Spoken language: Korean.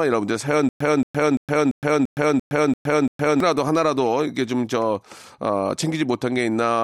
여러분들의 사연들을 혹시라도 하나라도 이렇게 좀 저 어, 챙기지 못한 게 있나